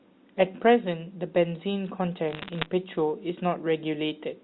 at present the benzene content in petrol is not regulated